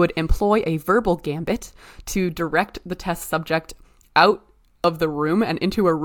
would employ a verbal gambit to direct the test subject out of the room and into a